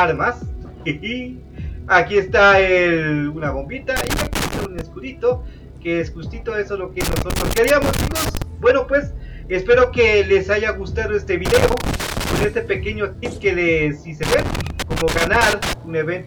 armas. aquí está el, una bombita y aquí está un escudito que es justito eso lo que nosotros queríamos chicos bueno pues Espero que les haya gustado este video con este pequeño tip que les hice ver, cómo ganar un evento